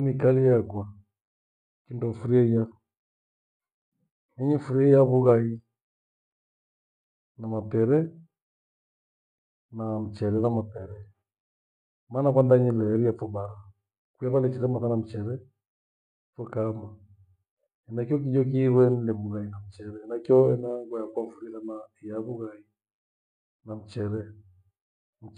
mikalie yakwa kindo nifurie iya, nifurie vughai na mapre, na mchere na mapere. Maana kwanza nileherie ipho bara kwio kwalecharerima sana mchere ukahakwa na ikyo kijo kirwe nile vughai na mchere. Henakio hena nghuo yakomfiri lazima ela vughai na mchere,